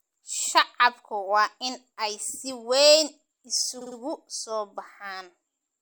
Shacabku waa in ay si weyn isugu soo baxaan.